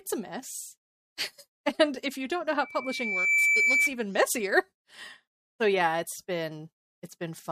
it's a mess. and if you don't know how publishing works, it looks even messier. So yeah, it's been it's been